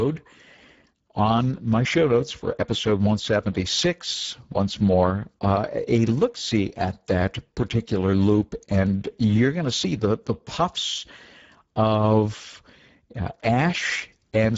on my show notes for episode 176 once more uh, a look see at that particular loop and you're going to see the, the puffs of uh, ash and